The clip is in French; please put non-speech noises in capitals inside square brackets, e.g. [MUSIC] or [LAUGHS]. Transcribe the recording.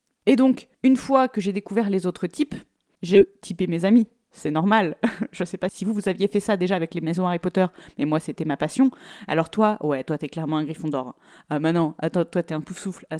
et donc une fois que j'ai découvert les autres types j'ai de typer mes amis c'est normal. [LAUGHS] je sais pas si vous, vous aviez fait ça déjà avec les maisons Harry Potter, mais moi, c'était ma passion. Alors toi, ouais, toi, t'es clairement un griffon hein. Ah Maintenant, non, attends, toi, t'es un pouf-souffle. Ah,